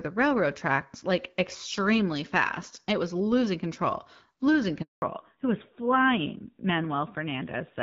the railroad tracks like extremely fast. It was losing control, losing control. It was flying, Manuel Fernandez